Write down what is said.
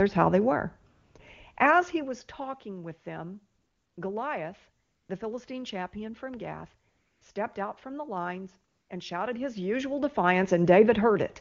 how they were. As he was talking with them, Goliath, the Philistine champion from Gath, stepped out from the lines and shouted his usual defiance, and David heard it.